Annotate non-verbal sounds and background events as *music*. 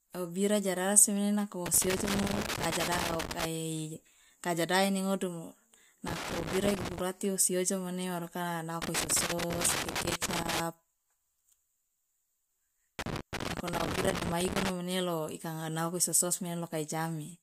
Obira ijare arese mene nako wosi ojomo ka *hesitation* ka jadaene ingodumu nako bira igugurati wosi ojomo ne maruka naoko isosos ikekecap *hesitation* nako nao bira dema igono mane lo *hesitation* naoko isosos mene lo kai jame.